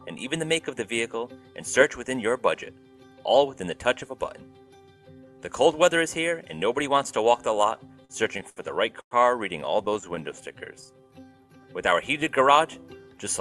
and even the make of the vehicle and search within your budget, all within the touch of a button. The cold weather is here, and nobody wants to walk the lot searching for the right car reading all those window stickers. With our heated garage, just